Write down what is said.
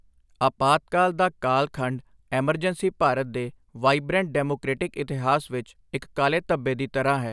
ਆਪਾਤਕਾਲ ਦਾ ਕਾਲਖੰਡ ਐਮਰਜੈਂਸੀ ਭਾਰਤ ਦੇ ਵਾਇਬ੍ਰੈਂਟ ਡੈਮੋਕ੍ਰੇਟਿਕ ਇਤਿਹਾਸ ਵਿੱਚ ਇੱਕ ਕਾਲੇ ਧਬੇ ਦੀ ਤਰ੍ਹਾਂ ਹੈ।